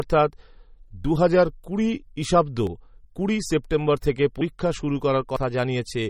অর্থাৎ দুহাজার কুড়ি ঈসাব্দ কুড়ি সেপ্টেম্বর থেকে পরীক্ষা শুরু করার কথা জানিয়েছে